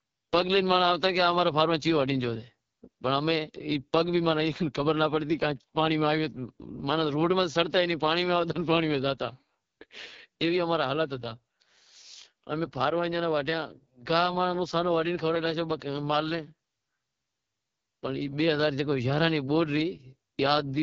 پانڑی میں آوتا پانڑی میں زاوتا، ایوی اماں را حال ہتا، ای بئے ہزار یارانہں ری بوڈ را